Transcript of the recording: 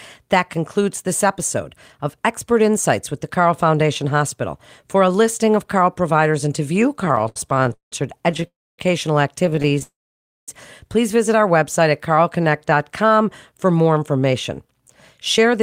That concludes this episode of Expert Insights with the Carle Foundation Hospital. For a listing of Carle providers and to view Carle sponsored educational activities, please visit our website at carleconnect.com for more information. Share